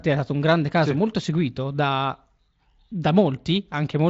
è stato un grande caso sì. molto seguito da da molti, anche